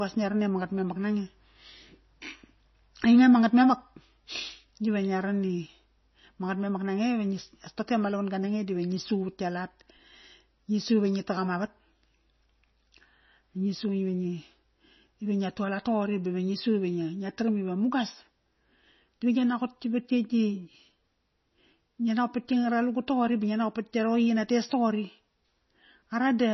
mugas ngia ran i ama ngat memak nange. Ainge ama ngat memak dive ngia ran i ama ngat memak nange ive as toqote i ama lava-ga nange dive ngi su vat tka lat. Ngi su ive ngi tak ama vat, ngi su ive ngi, ive ngia tualat toqori. Bave ngi su ive ngi taram ive mugas dive ngi naqot vat gi, gi, gi ngia naqot pat gi ngara lugut toqori ba ngia naqot pat tka roqi yi nates toqori, ara da.